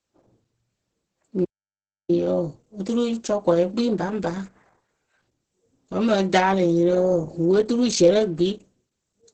Wɨnyɔŋkpǝ eniyǝ wǝǝ oturu cɔkɔɛ kpii ŋpaŋpa wǝ́ mɨŋ dalǝnyɩrǝ wǝǝ wɨ we oturu ziɛrǝ gbii.